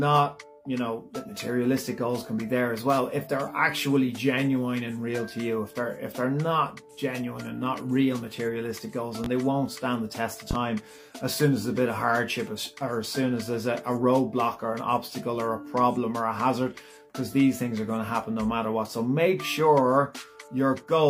Not you know, that materialistic goals can be there as well if they're actually genuine and real to you. If they're if they're not genuine and not real materialistic goals, and they won't stand the test of time. As soon as a bit of hardship, or as soon as there's a, a roadblock or an obstacle or a problem or a hazard, because these things are going to happen no matter what. So make sure your goals